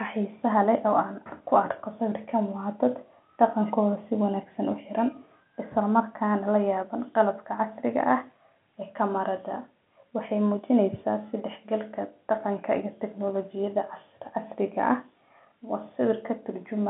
xiiisaha le oo aan ku arko sawirkan waadat. Dhaqankooda si wanaagsan u xiran isla markaan la yaaban qalabka casriga ah ee ka marada, waxay muujinaysaa sidex galka dhaqankaaga taknolojiyada as- casriga ah. Wasabiirka turjumaya